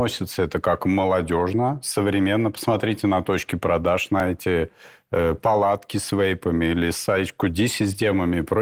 это как молодежно, современно. Посмотрите на точки продаж, на эти э, палатки с вейпами или саечку D-системами и прочим.